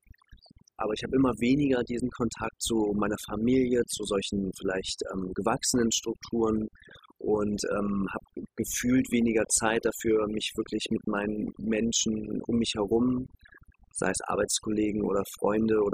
aber ich habe immer weniger diesen Kontakt zu meiner Familie, zu solchen vielleicht ähm, gewachsenen Strukturen und ähm, habe gefühlt weniger Zeit dafür, mich wirklich mit meinen Menschen um mich herum, sei es Arbeitskollegen oder Freunde oder